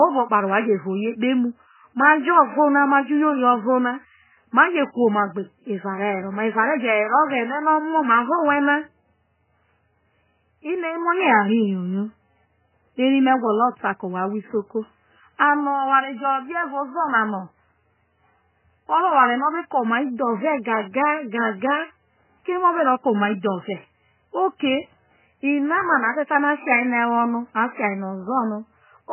hu rie ma jo̱ ovo̱ ma je kumagbe eva je were oghene no o ma ma avo̱ owhe na inno emo rie ero wouwou ano oware jo rie wa ahwo isoko no̱ be be ome evuhu evao ozo̱ na no obe ke oma idhuve gaga keme o be ro ke oma iduve ina ma na a ta no̱ a si no ewho no a si no ozoro no obonana te ru ewoma o re je ru eyoma woho o̱ no̱ ome no eme ugho ro̱ ugho ro̱ ro̱ oware